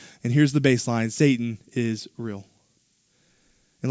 And here's the baseline Satan is real. And let's